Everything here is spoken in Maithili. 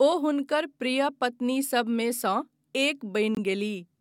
ओ हुनकर प्रिय पत्नीसभमे सँ एक बनि गेलीह।